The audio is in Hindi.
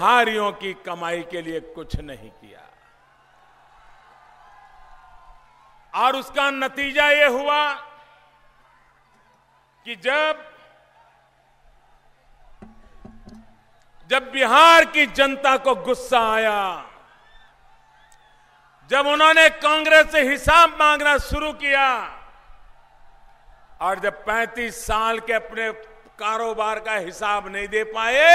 बिहारियों की कमाई के लिए कुछ नहीं किया और उसका नतीजा ये हुआ कि जब जब बिहार की जनता को गुस्सा आया जब उन्होंने कांग्रेस से हिसाब मांगना शुरू किया और जब 35 साल के अपने कारोबार का हिसाब नहीं दे पाए